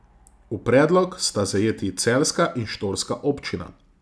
V predlogu sta zajeti celjska in štorska občina.